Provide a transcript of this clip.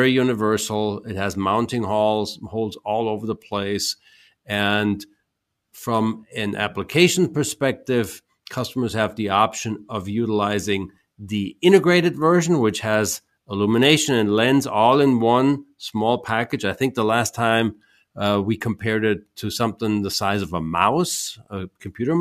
universal. It has mounting halls, holes all over the place. And from an application perspective, customers have the option of utilizing the integrated version, which has illumination and lens all in one small package. I think the last time uh, we compared it to something the size of a mouse, a computer